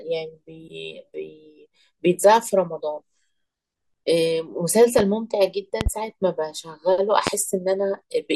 يعني بي... بي... بيتذاع في رمضان آم، مسلسل ممتع جدا ساعة ما بشغله أحس إن أنا